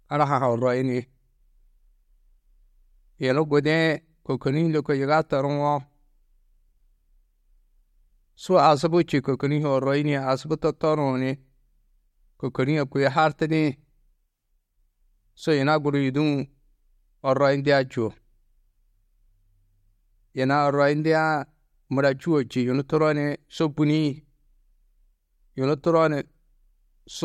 karaha-ã ha orroyini. Yunu gudi-ĩ kôkori-ĩ lôko yiga toruwo su asubu či kôkori-ĩ hi orroyinîe asubu to toruũ ni kôkori a kôi hartudĩ su yina guru yûduũ orroyindia čûo. Yina orroyindiã mura čûo či yunu turo ni su bûniĩ. Yunu turo ni su